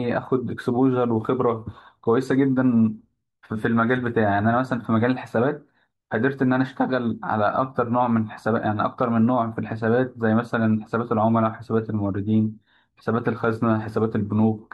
ايه اخد اكسبوجر وخبره كويسه جدا في في المجال بتاعي يعني انا مثلا في مجال الحسابات قدرت ان انا اشتغل على اكتر نوع من الحسابات يعني اكتر من نوع في الحسابات زي مثلا حسابات العملاء حسابات الموردين حسابات الخزنه حسابات البنوك